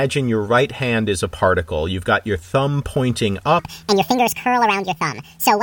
imagine your right hand is a particle you've got your thumb pointing up and your fingers curl around your thumb so what